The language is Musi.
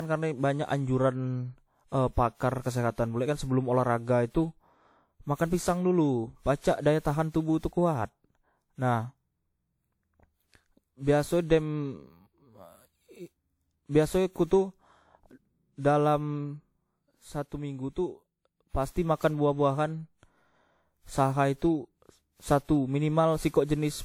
kan karne banyak anjuran e pakar kesehatan pulek kan sebelom olahraga itu makan pisang dulu pacak daya tahan tubuh itu kuat nah biaso e dem e ik biaso e ku tu dalam satu minggu tu pasti makan buah buahan sahay tu satu minimal sikok jenis